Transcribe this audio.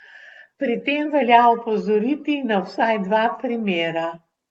Pri tem velja opozoriti na vsaj dva primera.